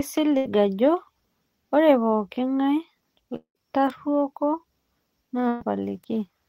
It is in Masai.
kaisilig ajo ore pooking'ae laitaruoko naapaliki